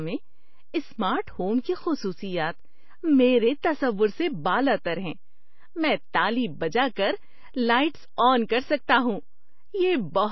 میں smart home کی خصوصیات میرے تصور سے بالاتر ہیں۔ میں تالی بجا کر لائٹس آن کر سکتا ہوں، یہ